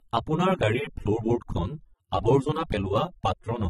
আপোনাৰ গাড়ীৰ ফ্লোৰবোৰ্ডখন আৱৰ্জনা পেলোৱা পাত্ৰ